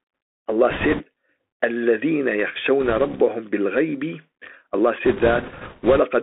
Allah said الذين يخشون ربهم بالغيب Allah said that ولقد